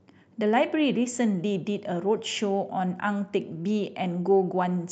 the library recently did a roadshow on Ang Teck Bee and Goh Guan